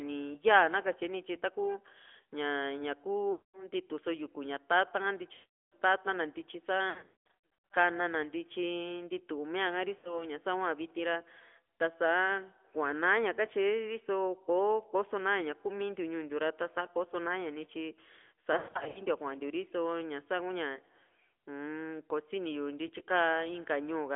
ni yaa na katye ni tyi taku ña ña ku ku ntituso yuku ña tata´n ka ntityi tata´n na ntityi sa sa ntaka´na ná ntyi ntitu miaa ha´riso ña sa hua viti ra ta´sa kuaa na´ña katye riso kò´o koso naá ña taku mintiu ñuu ntiu ra koso na ña nityi sa´sa intiu a kuantiu riso ña saa ku´ña uun kosini yu ntityi kaa inka ñuu